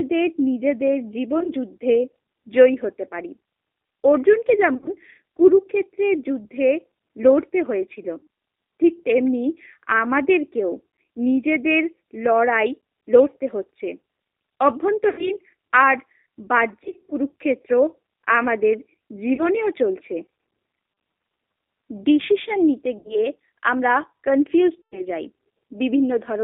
নিজেদের নিজেদের জীবন যুদ্ধে জয়ী হতে পারি অর্জুনকে যেমন কুরুক্ষেত্রের যুদ্ধে লড়তে হয়েছিল ঠিক তেমনি আমাদেরকেও নিজেদের লড়াই লড়তে হচ্ছে অভ্যন্তরীণ আর বাহ্যিক কুরুক্ষেত্র আমাদের জীবনেও চলছে ডিসিশন নিতে আমরা কনফিউজড যাই বিভিন্ন